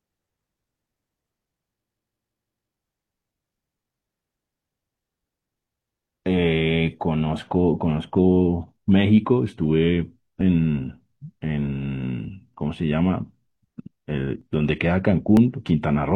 Eh, conozco, conozco México, estuve en, en, ¿cómo se llama? El- donde queda Cancún, Quintana